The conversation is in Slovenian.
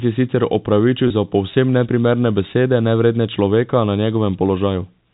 sicer opravičil za povsem neprimerne besede, nevredne človeka na njegovem položaju.